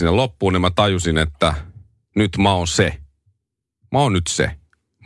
sinne loppuun, niin mä tajusin, että – nyt mä oon se. Mä oon nyt se.